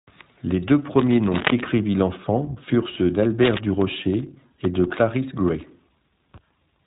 Les deux premiers noms qu'écrivit l'enfant furent ceux d'Albert du Rocher et de Clarice Gray.